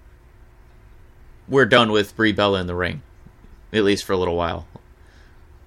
we're done with Brie Bella in the ring, at least for a little while.